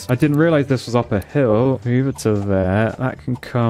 I didn't realize this was up a hill. Move it to there. That can come